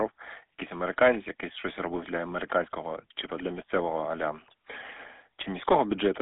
Якийсь американець, якийсь щось робив для американського чи типу, для місцевого аля чи міського бюджету.